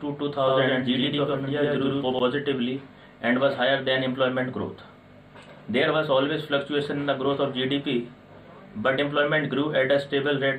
to 2000, GDP of India grew positively and was higher than employment growth. There was always fluctuation in the growth of GDP, but employment grew at a stable rate